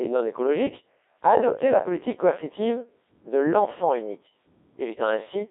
et non écologique, a adopté la politique coercitive de l'enfant unique, évitant ainsi